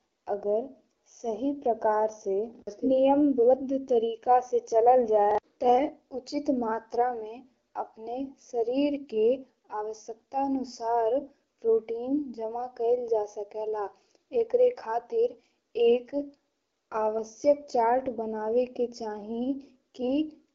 अगर सही प्रकार से नियमित तरीका से चलल जाये ते उचित मात्रा में अपने शरीर के आवश्यकतानुसार प्रोटीन जमा कइल जा सकेला। एकरे खातिर एक आवश्यक चार्ट बनावे के चाही कि